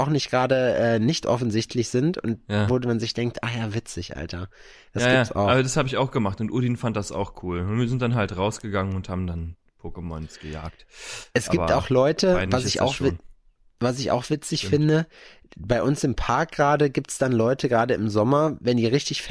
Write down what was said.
auch nicht gerade äh, nicht offensichtlich sind und ja. wo man sich denkt, ah ja, witzig, Alter. Das ja, gibt's ja. auch. Aber das habe ich auch gemacht und Udin fand das auch cool. Und wir sind dann halt rausgegangen und haben dann Pokémons gejagt. Es aber gibt auch Leute, was ich auch will was ich auch witzig Stimmt. finde, bei uns im Park gerade gibt's dann Leute, gerade im Sommer, wenn die richtig